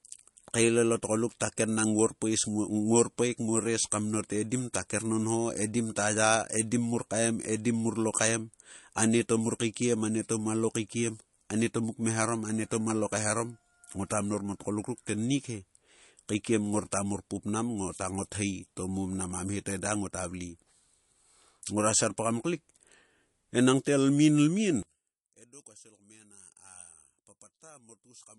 Tkgelel o tgoluk ta kennang ngulorpaek nguorres kam mnor te edim ta kernonho. edim mur kaem. edim murlo kaem. anieto mur kaikiem. edim murlo kaem. anieto mur kaikiem. anieto muk kmeharom. anieto mualo kaikiem. anieto muk kmeharom. anieto mualo kaeharom. ngota mnor ma tgoluk ruk tennik he. Kaikiem ngorta mur pupnam ngorta ngothei to mo mnam a mhe to eda ngota vle. Ngora serpgam klik. enang the lmin lmin. edo kua svil kmen a papat ta mor tgus kam